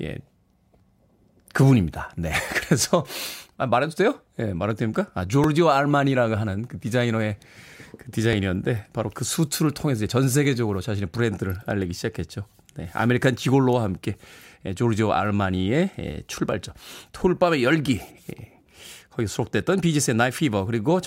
예 그분입니다. 네. 그래서 아, 말해도 돼요? 예, 말해도 됩니까? 아, 조르지오 알마니라고 하는 그 디자이너의 그 디자인이었는데 바로 그 수트를 통해서 전 세계적으로 자신의 브랜드를 알리기 시작했죠. 네, 아메리칸 지골로와 함께 예, 조르지오 알마니의 예, 출발점, 톨밤의 열기. 예, 거기 수록됐던 비지스의 나이 피버 그리고